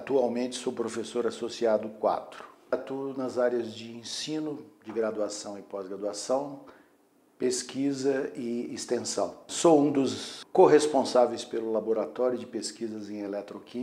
atualmente sou professor associado 4. Atuo nas áreas de ensino, de graduação e pós-graduação, pesquisa e extensão. Sou um dos corresponsáveis pelo Laboratório de Pesquisas em Eletroquímica,